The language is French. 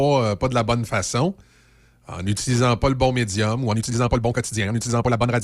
pas, pas de la bonne façon, en n'utilisant pas le bon médium ou en n'utilisant pas le bon quotidien, en n'utilisant pas la bonne radio.